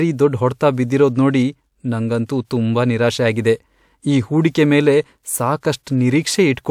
ದೊಡ್ಡ್ ಹೊಡ್ತ ಬಿದ್ದಿರೋದ್ ನೋಡಿ ನಂಗಂತೂ ತುಂಬಾ ನಿರಾಶೆ ಆಗಿದೆ. ಈ ಹೂಡಿಕೆ ಮೇಲೆ ಸಾಕಷ್ಟ್ ನಿರೀಕ್ಷೆ